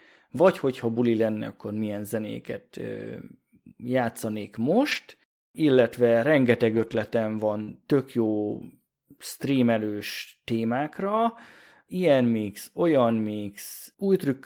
vagy hogyha buli lenne, akkor milyen zenéket ö, játszanék most, illetve rengeteg ötletem van, tök jó streamelős témákra, ilyen mix, olyan mix, új trükköt